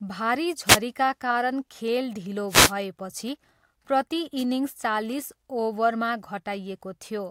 भारी झरीका कारण खेल ढिलो भएपछि प्रति इनिङ्स चालिस ओभरमा घटाइएको थियो।